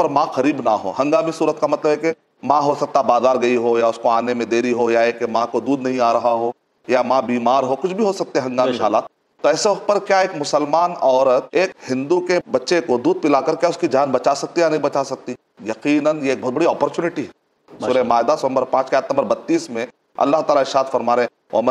पर माँ खरीब ना हो हंगामी सूरत का मतलब है कि माँ हो सकता बाजार गई हो या उसको आने में देरी हो या कि माँ को दूध नहीं आ रहा हो या माँ बीमार हो कुछ भी हो सकते हैं हंगामी हालात तो ऐसे पर क्या एक मुसलमान औरत एक हिंदू के बच्चे को दूध पिलाकर क्या उसकी जान बचा सकती है या नहीं बचा सकती यकीनन ये एक बहुत बड़ी अपॉर्चुनिटी है सूर्य मायदा सोमर पाँच के आयत नंबर बत्तीस में अल्लाह ताला इशाद फरमा रहे वमन